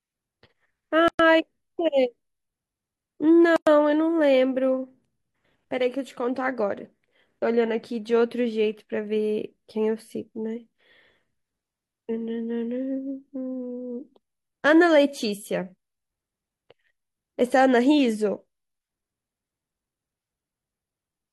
Ai, é. não, eu não lembro. Peraí que eu te conto agora. Tô olhando aqui de outro jeito pra ver quem eu sigo, né? Ana Letícia. Essa é a Ana Riso?